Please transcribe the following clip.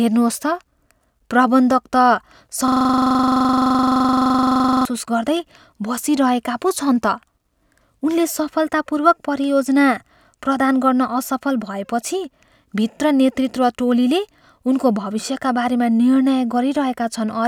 हेर्नुहोस् त, प्रबन्धक त महसुस गर्दै बसिरहेका पो छन् त। उनले सफलतापूर्वक परियोजना प्रदान गर्न असफल भएपछि भित्र नेतृत्व टोलीले उनको भविष्यका बारेमा निर्णय गरिरहेका छन्